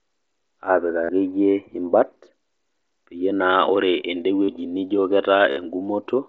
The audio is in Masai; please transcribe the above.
apik ake iyie imbat, peyie naa ende wueji naijo ketaa eng'umoto,